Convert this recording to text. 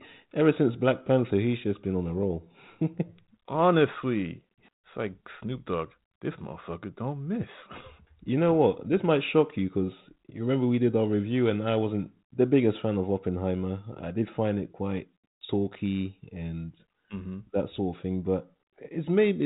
Ever since Black Panther, he's just been on a roll. Honestly, it's like Snoop Dogg. This motherfucker don't miss. you know what? This might shock you because you remember we did our review, and I wasn't the biggest fan of Oppenheimer. I did find it quite talky and mm-hmm. that sort of thing, but it's made